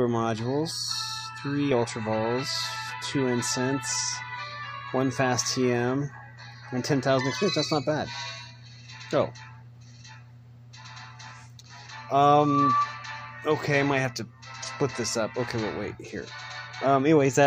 Modules, 3 Ultra Balls, 2 Incense, 1 Fast TM, and 10,000 experience. That's not bad. Go. Oh. Um, Okay, I might have to split this up. Okay, wait, wait, here. Um, anyways, that